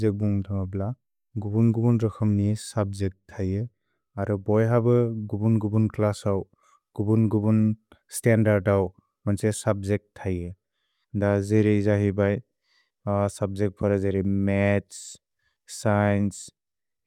बुन्ग्धोब्ल, गुबुन्-गुबुन् रखम्नि सुब्जेक् थये, अरो बोइहबे गुबुन्-गुबुन् क्लसौ, गुबुन्-गुबुन् स्तन्दर्दौ, मन् त्सए सुब्जेक् थये। द जेरे हि जहि बै, सुब्जेक् फर जेरे मथ्स्, स्चिएन्चे,